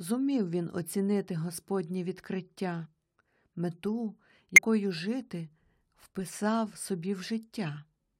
Зумів він оцінити Господнє відкриття, мету, якою жити, вписав собі в життя.